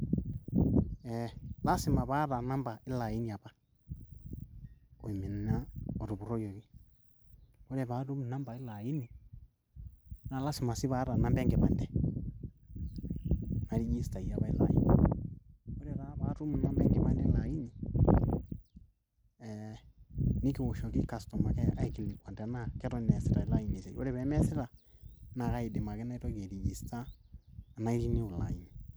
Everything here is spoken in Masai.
lasima paata namba ilo aini apa oimina otupurroyioki ore paatum inamba ilo aini naa lasima sii paata namba enkipande nairijistayie apa olo aini ore taa paatum inamba enkipande ilo aini ee nikiwoshoki customer care aikilikuan tenaa keton eesita ilo aini esiai ore pee meesita naa kaidim ake naitoki airijista nai renew ilo aini.